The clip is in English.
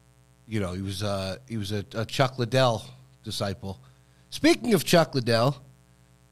You know, he was uh he was a, a Chuck Liddell disciple. Speaking of Chuck Liddell,